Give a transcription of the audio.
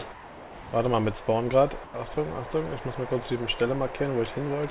Warte mal, mit Spawn gerade. Achtung, Achtung, ich muss mir kurz die Stelle markieren, wo ich hin wollte.